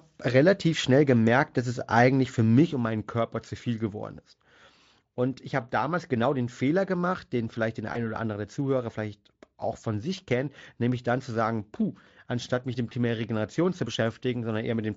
relativ schnell gemerkt, dass es eigentlich für mich und meinen Körper zu viel geworden ist. Und ich habe damals genau den Fehler gemacht, den vielleicht den ein oder anderen der Zuhörer vielleicht auch von sich kennt, nämlich dann zu sagen, puh, anstatt mich dem Thema Regeneration zu beschäftigen, sondern eher mit dem